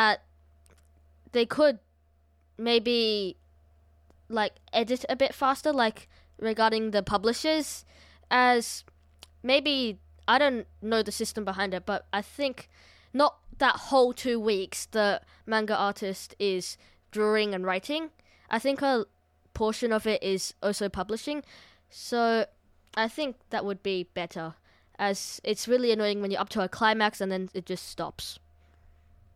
that they could maybe like edit a bit faster, like regarding the publishers, as maybe I don't know the system behind it, but I think not that whole two weeks the manga artist is drawing and writing. I think a portion of it is also publishing. So I think that would be better, as it's really annoying when you're up to a climax and then it just stops.